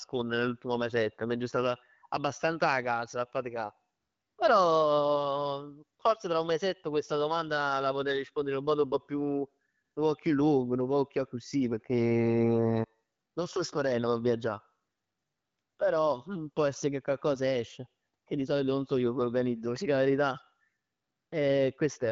nascondo, nell'ultimo mesetto. M'aggio stat abbastanz 'a cas 'a faticà, però forse tra un mesetto questa domanda la potrei rispondere in modo un pò più, 'nu poc chiù luong, 'nu poc chiù accussì pecchè nun sto sperenn p' viaggia. Però pò ess, cà coccos esce. Pecchè di solito non so io ch' organizzo vi dico 'a verità. E quest'